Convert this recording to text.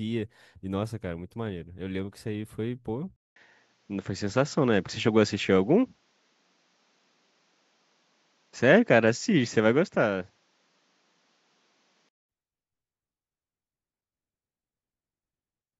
E nossa, cara, muito maneiro. Eu lembro que isso aí foi, pô, não foi sensação, né? Porque você chegou a assistir algum? Sério, cara, assiste, você vai gostar.